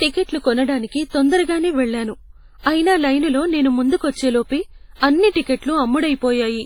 టిక్కెట్లు కొనడానికి తొందరగానే వెళ్ళాను, అయినా లైనులో నేను ముందుకొచ్చేలోపే అన్ని టిక్కెట్లు అమ్ముడైపోయాయి.